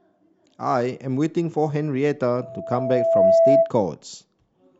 I am waiting for Henrietta to come back from State Courts